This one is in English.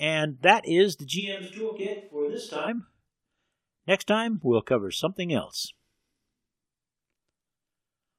And that is the GM's toolkit for this time. Next time, we'll cover something else.